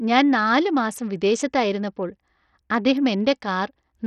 ഞാൻ നാല് മാസം വിദേശത്തായിരുന്നപ്പോൾ അദ്ദേഹം എന്‍റെ കാർ